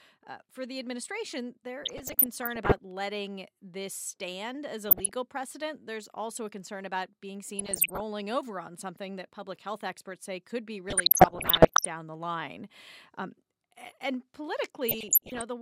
Uh, for the administration, there is a concern about letting this stand as a legal precedent. There's also a concern about being seen as rolling over on something that public health experts say could be really problematic down the line. Um, and politically, you know, the